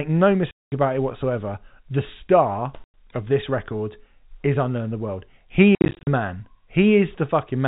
no mistake about it whatsoever. The star of this record is Unlearn the World. He is the man. He is the fucking